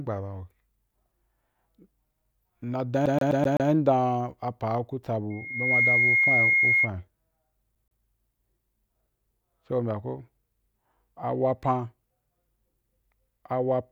ba, nna dan da apa ku tsa bu be ba dan bu fayi u fayi, so u bya ko, a wapan, a wapan